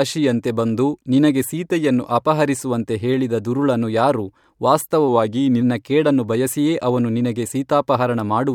ಬಂದು ನಿನಗೆ ಸೀತೆಯನ್ನು ಅಪಹರಿಸುವಂತೆ ಹೇಳಿದ ದುರುಳನು ಯಾರು ವಾಸ್ತವವಾಗಿ ನಿನ್ನ ಕೇಡನ್ನು ಬಯಸಿಯೇ ಅವನು ನಿನಗೇ ಸೀತಾಪಹರಣ